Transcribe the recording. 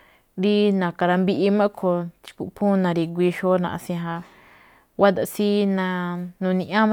Rí na̱ka̱ ra̱mbiꞌi máꞌ a̱ꞌkhue̱n, xpu̱ꞌphún na̱ri̱guii̱ xóó naꞌsian ja. Nguáda̱ꞌ tsi nu̱ni̱ña̱á